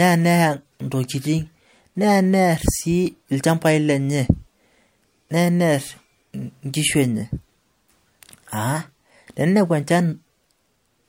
neyaa ntokitin, neya nearr sii ilchambai lenye, neya near inkishu enye, teneleu enchan